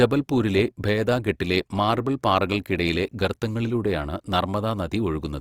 ജബൽപൂരിലെ ഭേദാഘട്ടിലെ മാർബിൾപ്പാറകൾക്കിടയിലെ ഗർത്തങ്ങളിലൂടെയാണ് നർമ്മദാനദി ഒഴുകുന്നത്.